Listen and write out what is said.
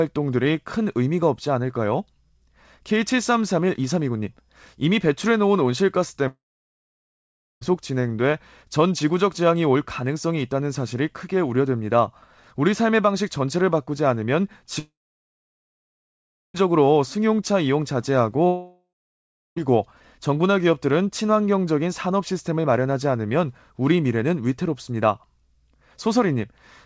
활동들이 큰 의미가 없지 않을까요? K73312329님, 이미 배출해놓은 온실가스 때문에 계속 진행돼 전 지구적 재앙이 올 가능성이 있다는 사실이 크게 우려됩니다. 우리 삶의 방식 전체를 바꾸지 않으면 지구를 개인적으로 승용차 이용 자제하고 줄이고 정부나 기업들은 친환경적인 산업 시스템을 마련하지 않으면 우리 미래는 위태롭습니다. 소설이님,